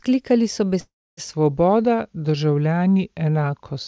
Vzklikali so svoboda, državljani, enakost.